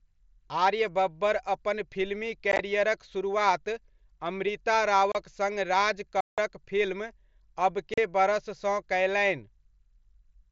आर्य बब्बर अपन फिल्मी कैरियरक शुरुआत अमृता रावक सङ्ग राज कँवरक फिल्म 'अब के बरस' सँ कयलनि।